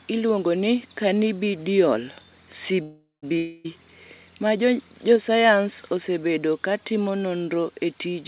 iluongo ni cannabidiol (CBD), ma josayans osebedo ka timo nonro e tije